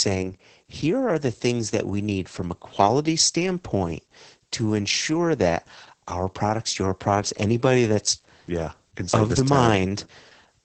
saying, here are the things that we need from a quality standpoint to ensure that our products, your products, anybody that's yeah, of the mind